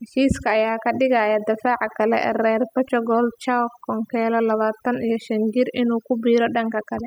Heshiiska ayaa ka dhigaya daafaca kale ee reer Portugal Joao Cancelo, labataan iyo shaan jiir inuu ku biiro dhanka kale.